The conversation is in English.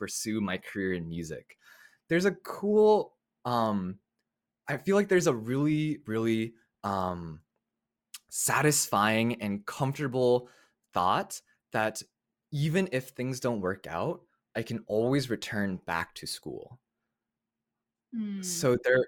pursue my career in music, there's a cool um I feel like there's a really, really um satisfying and comfortable thought that even if things don't work out, I can always return back to school. Mm. So there